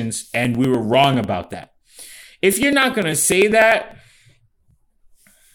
and we were wrong about that. If you're not gonna say that,